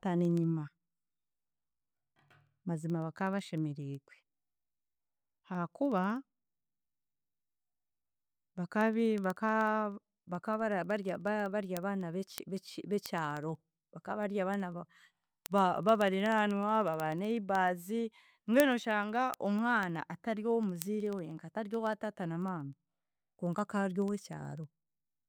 ataano enyima, mazima bakaabashemeriigwe, baka, bakaarye bakaarye baka barye abaana beki beki bekyaro bakaabarya abaana babariraanwa, babaneighbors mbwenu oshanga omwana atary'owomuziire wenka, atary'owa taata na maama konka akaaryowekyaro.